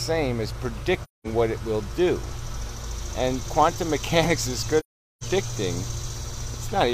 same as predicting what it will do. And quantum mechanics is good predicting. It's not